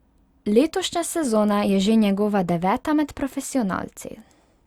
Letošnja sezona je že njegova deveta med profesionalci.